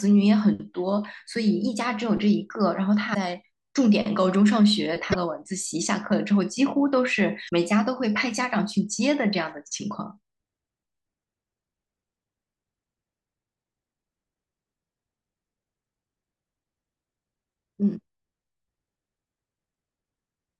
子女也很多，所以一家只有这一个。然后他在重点高中上学，他个晚自习，下课了之后，几乎都是每家都会派家长去接的这样的情况。嗯